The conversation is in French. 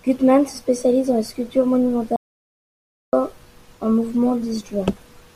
Gutmann se spécialise dans les sculptures monumentales corps en mouvement, disjoints.